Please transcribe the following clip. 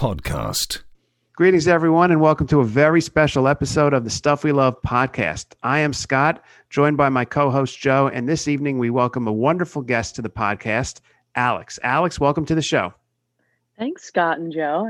podcast. Greetings, everyone, and welcome to a very special episode of the Stuff We Love podcast. I am Scott, joined by my co host, Joe, and this evening we welcome a wonderful guest to the podcast, Alex. Alex, welcome to the show. Thanks, Scott and Joe. I